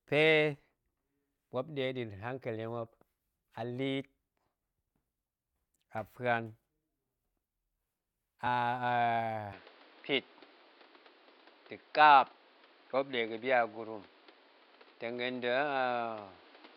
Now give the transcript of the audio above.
muop nɗe nɗa̱a̱n hankeli muop, muop a liit, a fuan, a pit nda̱ kaap muop nɗe ga̱bi a gurum tong ga̱ nda̱ nnn